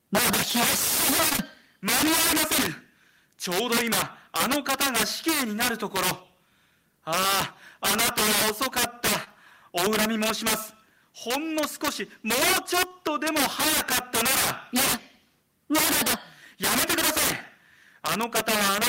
まだ日は沈まぬ間に合いませぬちょうど今、あの方が死刑になるところ。ああ、あなたは遅かった。お恨み申します。ほんの少し、もうちょっとでも早かったなら。いや、まだだ。やめてください。あの方はあな